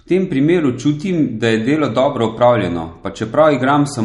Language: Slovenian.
tem primeru čutim, da je delo dobro opravljeno, pa čeprav igram